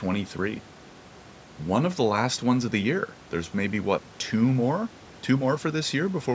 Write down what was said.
2023. One of the last ones of the year. There's maybe, what, two more? Two more for this year before